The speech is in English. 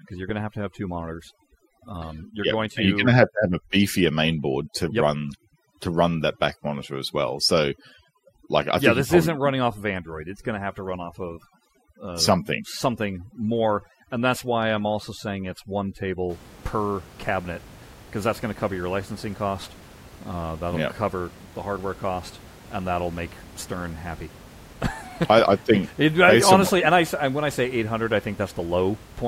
because you're going to have to have two monitors. Um, you're yep. going to you're going to have to have a beefier main board to yep. run to run that back monitor as well. So like I yeah, this probably... isn't running off of Android. It's going to have to run off of uh, something something more and that's why i'm also saying it's one table per cabinet because that's going to cover your licensing cost uh, that'll yeah. cover the hardware cost and that'll make stern happy I, I, think it, I, honestly, and I and when I say 800, I think that's the low